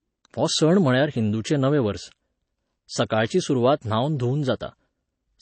हो सण म्हळ्यार हिंदूचें नवें वर्स. सकाळची सुरवात न्हावन धुवन जाता.